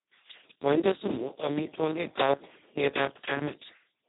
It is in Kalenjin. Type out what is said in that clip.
Koinde sumu amitwokik ab nget ab kamet.